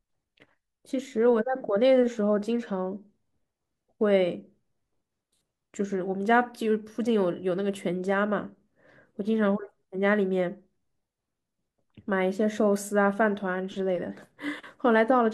其实我在国内的时候，经常会就是我们家就是附近有有那个全家嘛，我经常会去全家里面买一些寿司啊、饭团啊之类的。后来到了